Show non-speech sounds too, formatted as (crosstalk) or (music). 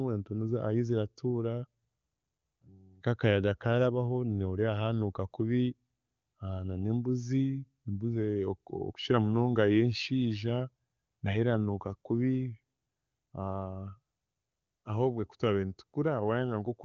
empunu ahiziratuura nk'akayaga karabaho nooreeba hanuuka kubi (hesitation) nan'embuzi, embuzi okukira munonga ey'enshiija nayo eranuuka kubi (hesitation) ahoobwe kutwabiire nitukura waayanga